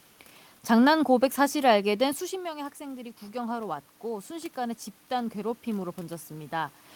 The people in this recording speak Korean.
장난 고백 사실을 알게 된 수십 명의 학생들이 구경하러 왔고 순식간에 집단 괴롭힘으로 번졌습니다.